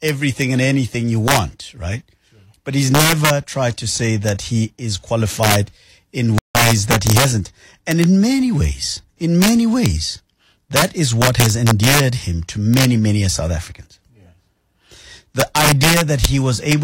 everything and anything you want, right? Sure. But he's never tried to say that he is qualified in ways that he hasn't. And in many ways, in many ways, that is what has endeared him to many, many South Africans. Yeah. The idea that he was able